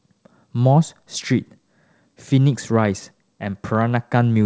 Mos Street Phoenix Rise and Peranakan